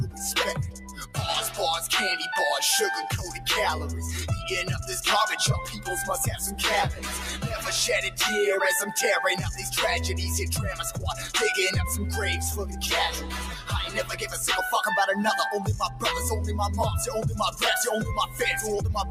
expect. Bars, bars, candy bars, sugar coated calories. Eating up this garbage, our peoples must have some cabins. Never shed a tear as I'm tearing up these tragedies. Your drama squad, digging up some graves for the casualties fuck about another. Only my brothers, only my moms, you're only my raps, you're only my fans, you're holding my